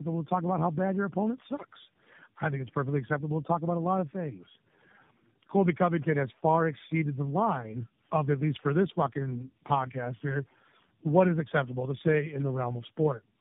acceptable to talk about how bad your opponent sucks. I think it's perfectly acceptable to talk about a lot of things. Colby Covington has far exceeded the line of, at least for this fucking podcaster, what is acceptable to say in the realm of sport.